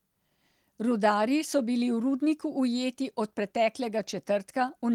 Rudarji so bili v rudniku ujeti od preteklega četrtka, v